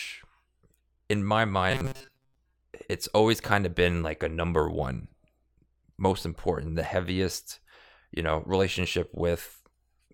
in my mind, it's always kind of been like a number one, most important, the heaviest, you know, relationship with